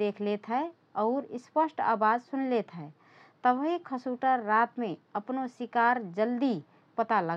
देखलेत हए और स्पष्ट आवाज सुनलेत हए । तबहि खसुटर रातमे अपनो शिकार जल्दी पता